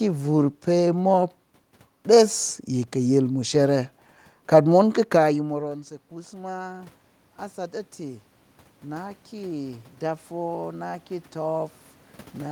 vur pe mop yi kɨ yil mushere katmun kɨ ka yi moroon se kusma, a sat a tɨ na ki dafo, na ki toff na